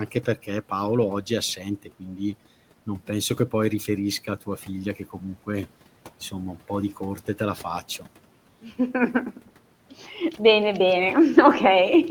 anche perché Paolo oggi è assente, quindi non penso che poi riferisca a tua figlia che comunque insomma un po' di corte te la faccio. Bene, bene, ok.